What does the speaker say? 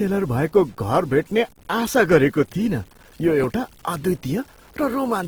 seller भएको घर भेट्ने आशा गरेको थिइनँ, यो एउटा अद्वितीय र रोमाञ्चक